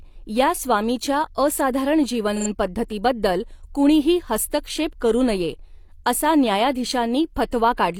या स्वामीच्या असाधारण जीवनपद्धतीबद्दल कुणीही हस्तक्षेप करु नये, असा न्यायाधीशांनी फतवा काढला.